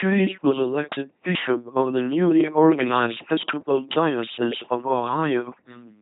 Chase was elected Bishop of the newly organized Episcopal Diocese of Ohio.